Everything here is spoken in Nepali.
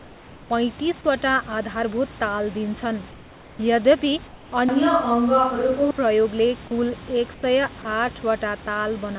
पैँतिसवटा आधारभूत ताल दिन्छन्, यद्यपि अन्य अङ्गहरूको प्रयोगले कुल एक सय आठवटा ताल बनाउँछन्।